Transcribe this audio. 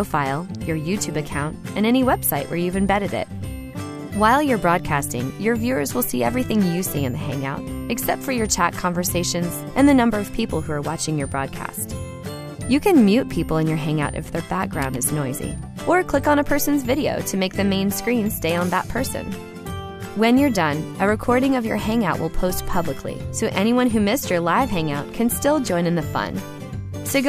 profile, your YouTube account, and any website where you've embedded it. While you're broadcasting, your viewers will see everything you see in the Hangout, except for your chat conversations and the number of people who are watching your broadcast. You can mute people in your Hangout if their background is noisy, or click on a person's video to make the main screen stay on that person. When you're done, a recording of your Hangout will post publicly, so anyone who missed your live Hangout can still join in the fun. So